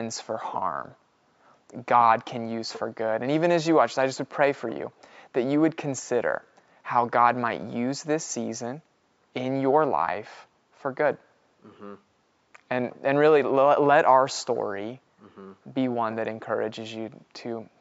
for harm, God can use for good. And even as you watch, I just would pray for you that you would consider how God might use this season in your life for good. hmm and, and really l- let our story mm-hmm. be one that encourages you to,